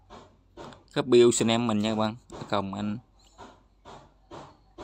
nè bill xin em mình nha các bạn cộng anh